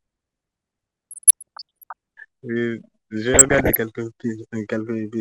Oui, J'ai regardé quelques, épis- quelques